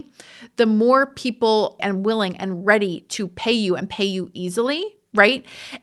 the more people and willing and ready to pay you and pay you easily right?